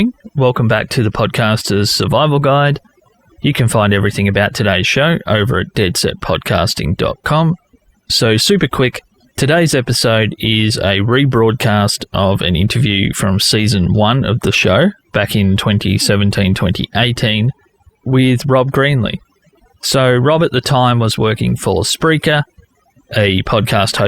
Welcome back to the Podcaster's Survival Guide. You can find everything about today's show over at deadsetpodcasting.com. So, super quick, today's episode is a rebroadcast of an interview from season one of the show back in 2017 2018 with Rob Greenlee. So, Rob at the time was working for Spreaker, a podcast